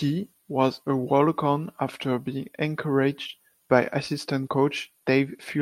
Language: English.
was a walk-on after being encouraged by assistant coach Dave